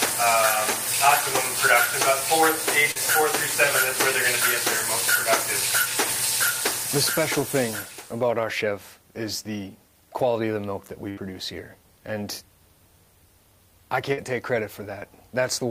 um, optimum production. About four, ages four through seven, that's where they're going to be at their most productive. The special thing about our chèvre is the quality of the milk that we produce here. And I can't take credit for that. That's the